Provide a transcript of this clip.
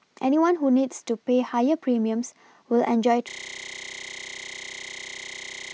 anyone who needs to pay higher premiums will enjoy